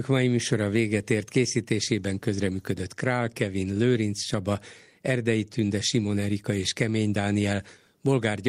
mai műsora véget ért készítésében közreműködött Král, Kevin, Lőrinc Csaba, Erdei Tünde, Simon Erika és Kemény Dániel, Bolgár